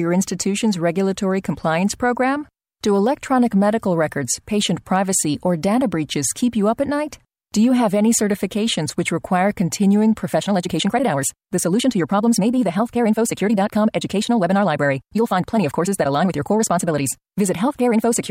your institution's regulatory compliance program? Do electronic medical records, patient privacy, or data breaches keep you up at night? Do you have any certifications which require continuing professional education credit hours? The solution to your problems may be the healthcareinfosecurity.com educational webinar library. You'll find plenty of courses that align with your core responsibilities. Visit healthcareinfosecurity.com